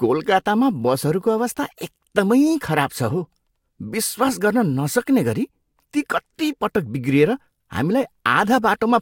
कोलकातामा बसहरूको अवस्था एकदमै खराब छ हो! विश्वास गर्न नसक्ने गरी ती कतिपटक बिग्रिएर हामीलाई आधा बाटोमा